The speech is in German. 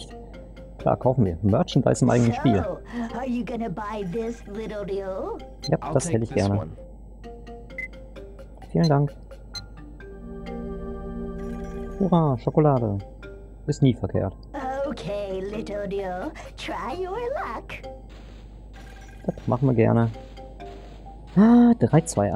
Klar, kaufen wir. Merchandise im eigenen Spiel. Ja, das hätte ich gerne. Vielen Dank. Hurra, Schokolade. Ist nie verkehrt. Uh, little dear. Try your luck. Das machen wir gerne. Ah, 3, 2,